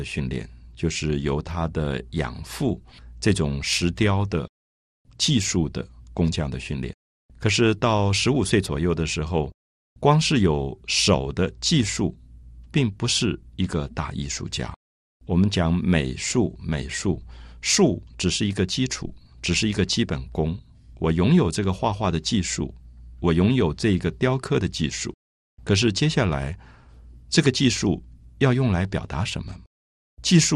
训练。就是由他的养父这种石雕的技术的工匠的训练，可是到十五岁左右的时候，光是有手的技术，并不是一个大艺术家。我们讲美术，美术术只是一个基础，只是一个基本功。我拥有这个画画的技术，我拥有这一个雕刻的技术，可是接下来这个技术要用来表达什么？技术